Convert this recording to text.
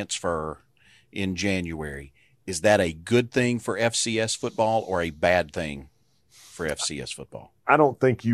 transfer in January. Is that a good thing for FCS football or a bad thing for FCS football? I don't think you